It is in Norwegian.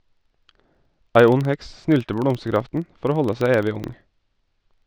Ei ond heks snylter på blomsterkraften for å holde seg evig ung.